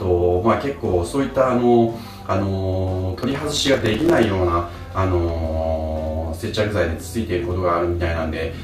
と、まあ、結構そういったあのあの取り外しができないようなあの接着剤でつついていることがあるみたいなんで、